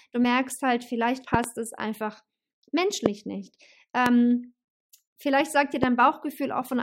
Du merkst halt, vielleicht passt es einfach menschlich nicht. Ähm, vielleicht sagt dir dein Bauchgefühl auch von